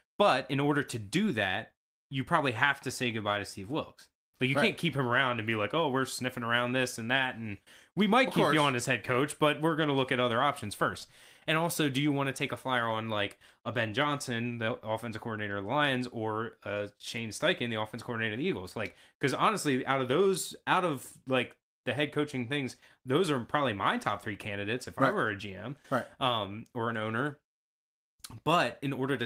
But in order to do that, you probably have to say goodbye to Steve Wilks. Like you right. can't keep him around and be like, "Oh, we're sniffing around this and that," and we might of keep course. you on as head coach, but we're going to look at other options first. And also, do you want to take a flyer on like a Ben Johnson, the offensive coordinator of the Lions, or uh, Shane Steichen, the offensive coordinator of the Eagles? Like, because honestly, out of those, out of like the head coaching things, those are probably my top three candidates if right. I were a GM, right. um, or an owner. But in order to